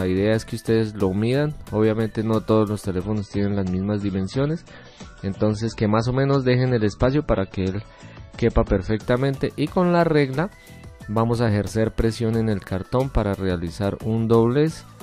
idea es que ustedes lo midan. Obviamente no todos los teléfonos tienen las mismas dimensiones. Entonces que más o menos dejen el espacio para que él quepa perfectamente y con la regla vamos a ejercer presión en el cartón para realizar un doblez